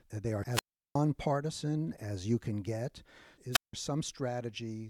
Uh, they are nonpartisan as you can get. Is some strategy